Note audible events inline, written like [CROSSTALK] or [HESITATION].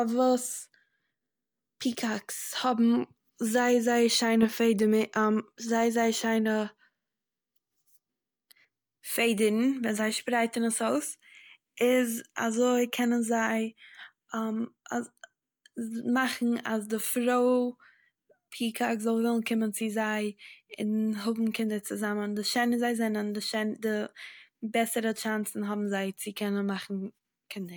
פארוואס פיקאקס האבן זייער זייער שיינע פעדעמער- זייער זייער שיינע... פעדערן ווען זיי שפרייטן עס אויס איז אזוי קענען זיי [HESITATION] א- מאכן אז די פרוי פיקאק זאל ווילן קומען צו זיי און האבן קינדער צוזאמען די שענער זיי זענען די בעסערע טשאנס'ן האבן זיי צו קענען מאכן קינדער.